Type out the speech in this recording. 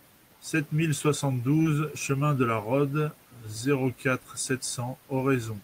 sept mille soixante-douze chemin de la Rhôde, zéro quatre, sept cents, Oraison